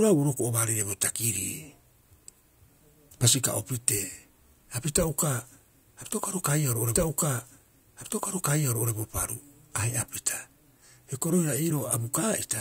ahuraau bo roko'o baarire bo takirii hasika'o pitee. Hapita uka, hapita uka ro kaiau roo'ore bo paru ahe'apita. Hioko'i roira iiroo abuukaa ita,